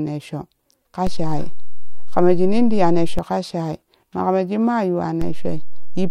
nessho ka shai kama shinin ti ya neesho ka shai ma kamashin ma yuwa nessho kashai yiggo